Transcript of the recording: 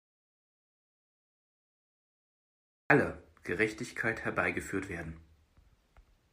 alle, Gerechtigkeit herbeigeführt werden.